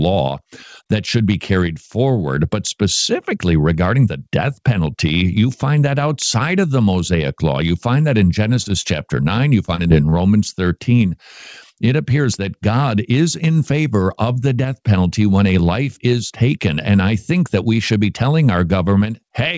law that should be carried forward. But specifically regarding the death penalty, you find that outside of the Mosaic law. You find that in Genesis chapter 9, you find it in Romans 13 it appears that God is in favor of the death penalty when a life is taken. And I think that we should be telling our government hey,